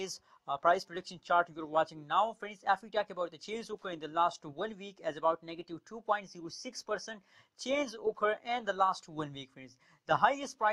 days uh, price prediction chart you're watching now friends if we talk about the change occur in the last one week as about negative 2.06 percent change occur in the last one week friends the highest